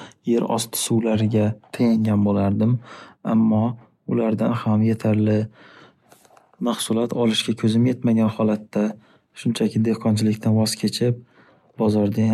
yer osti suvlariga tayangan bo’lardim. Ammo ulardan ham yetarli mahsulot olishga ko’zin yetmagan holatda shunchaki dehqonchilikdan voz kechib bozordayam